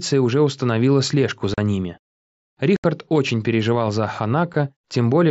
уже установила слежку за ними. Рихард очень переживал за Ханака, тем более,